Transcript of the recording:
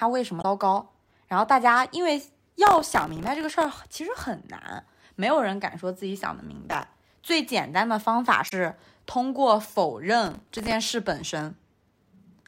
为什么糟糕，然后大家因为要想明白这个事儿其实很难，没有人敢说自己想的明白。最简单的方法是通过否认这件事本身，